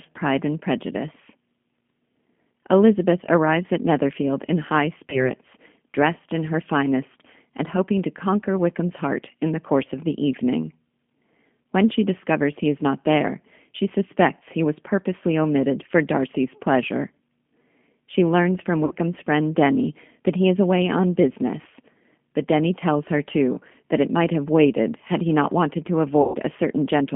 of Pride and Prejudice. Elizabeth arrives at Netherfield in high spirits, dressed in her finest, and hoping to conquer Wickham's heart in the course of the evening. When she discovers he is not there, she suspects he was purposely omitted for Darcy's pleasure. She learns from Wickham's friend Denny that he is away on business, but Denny tells her, too, that it might have waited had he not wanted to avoid a certain gentleman